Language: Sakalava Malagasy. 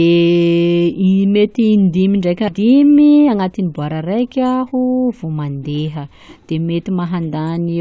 i mety in-dimy ndraika in-dimy agnaty boara araiky aho vô mandeha, de mety mahandany